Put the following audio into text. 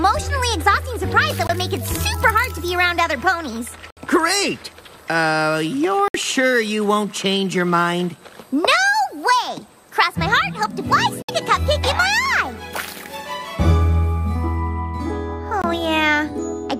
emotionally exhausting surprise that would make it super hard to be around other ponies. Great! Uh, you're sure you won't change your mind? No way! Cross my heart, hope to fly, stick a cupcake in my eye! Oh, yeah. I